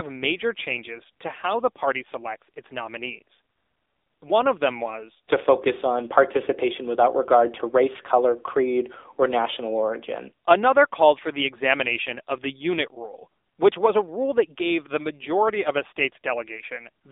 of major changes to how the party selects its nominees. One of them was to focus on participation without regard to race, color, creed, or national origin. Another called for the examination of the unit rule, which was a rule that gave the majority of a state's delegation